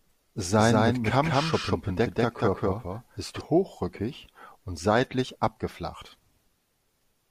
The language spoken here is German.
Sein mit Kammschuppen bedeckter Körper ist hochrückig und seitlich abgeflacht.